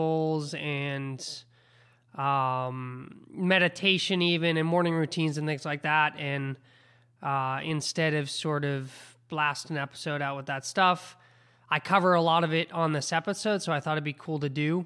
goals and um, meditation, even and morning routines and things like that. And uh, instead of sort of blast an episode out with that stuff, I cover a lot of it on this episode. So I thought it'd be cool to do.